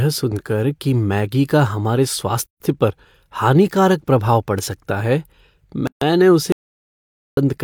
सुनकर कि मैगी का हमारे स्वास्थ्य पर हानिकारक प्रभाव पड़ सकता है, मैंने उसे बंद